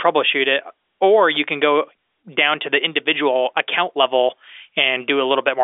troubleshoot it, or you can go down to the individual account level and do a little bit more